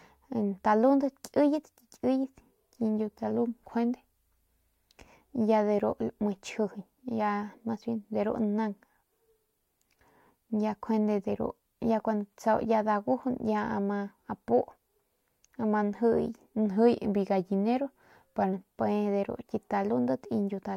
talundat ki kiyet ki kiyet ñkiutalung njuande ya deru laui tchijiñ ya mas bien deru naung ya njuande de ru ya cuando tsau ya dagujun ya ama pu njiy biu gallinero pa npe de ru kit talundat y ñkiutalung.